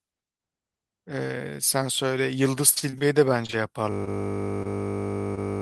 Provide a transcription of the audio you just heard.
Ee, sen söyle Yıldız Tilbe'yi de bence yaparlar.